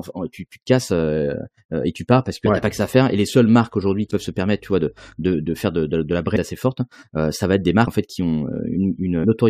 tu, tu, te casses et tu pars parce que pas que ça à faire. Et les seules marques aujourd'hui qui peuvent se permettre, tu de, faire de, la brand assez forte, ça va être des marques en fait qui ont une, notoriété